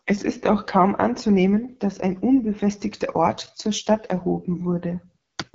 Es ist auch kaum anzunehmen, dass ein unbefestigter Ort zur Stadt erhoben wurde.